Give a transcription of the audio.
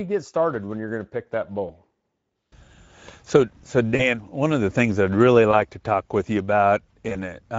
you get started when you're going to pick that bull. So, so Dan, one of the things I'd really like to talk with you about, and uh, I'm